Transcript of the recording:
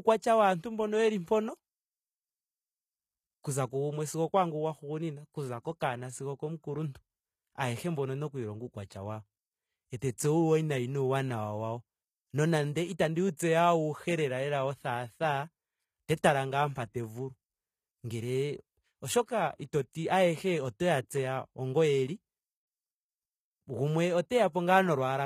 uukwatya waantu mbono yeli mpono. okuza kugumwe sigo okwaangu gwahugunina. okuza kokanona sigo okomukuluntu. ayehe mbono ondina oku ilonga uukwatya wawo. Etandi tseya uwanawa nuuwinayi wawo. Nonandi itandi wu tseya awuhe lela lela wothatha. ote tala ngaa mpa te vulu. Ngele oshoka itoti ayehe otoya tseya onga yeli. Gumwe oteyapo ngaa nolwaalwa